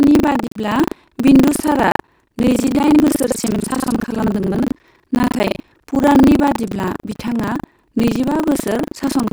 बादिब्ला बिन्दुसारआ नैजिदाइन बोसोरसिम सासन खालामदोंमोन, नाथाय पुराणनि बादिब्ला बिथाङा नैजिबा बोसोर सासन